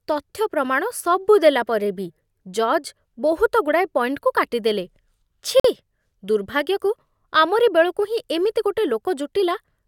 ତଥ୍ୟପ୍ରମାଣ ସବୁ ଦେଲା ପରେ ବି ଜଜ୍ ବହୁତଗୁଡ଼ାଏ ପଏଣ୍ଟ୍‌କୁ କାଟି ଦେଲେ । ଛିଃ, ଦୁର୍ଭାଗ୍ୟକୁ, ଆମରି ବେଳକୁ ହିଁ ଏମିତି ଗୋଟେ ଲୋକ ଜୁଟିଲା,